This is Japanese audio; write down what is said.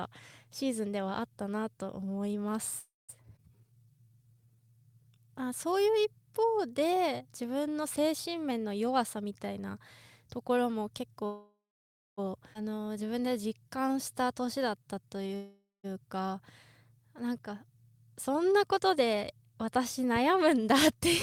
たシーズンではあったなと思います。あそういう一方で自分の精神面の弱さみたいなところも結構の自分で実感した年だったというかなんかそんなことで私悩むんだって